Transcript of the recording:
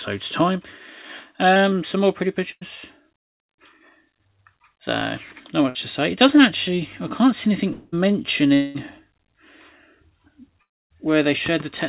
episodes time. Um, some more pretty pictures. So, not much to say. It doesn't actually, I can't see anything mentioning where they shared the